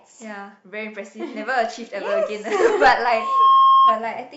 ya very impressive never achieve ever again but like but like I